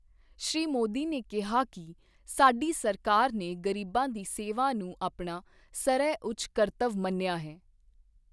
ਸ਼੍ਰੀ ਮੋਦੀ ਨੇ ਕਿਹਾ ਕਿ ਸਾਡੀ ਸਰਕਾਰ ਨੇ ਗ਼ਰੀਬਾਂ ਦੀ ਸੇਵਾ ਨੂੰ ਆਪਣਾ ਸਰਵਉੱਚ ਕਰਤੱਵ ਮੰਨਿਆ ਹੈ।